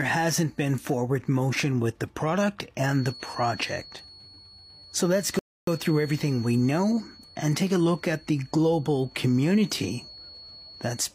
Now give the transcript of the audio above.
hasn't been forward motion with the product and the project. So let's go through everything we know and take a look at the global community that's